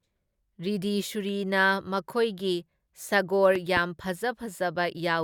ꯔꯤꯙꯤꯁꯨꯔꯤꯅ ꯃꯈꯣꯏꯒꯤ ꯁꯥꯒꯣꯔ ꯌꯥꯝ ꯐꯖ ꯐꯖꯕ ꯌꯥꯎꯢ꯫